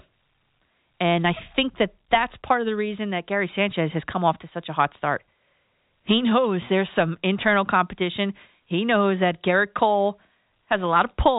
And I think that that's part of the reason that Gary Sanchez has come off to such a hot start. He knows there's some internal competition. He knows that Gerrit Cole has a lot of pull,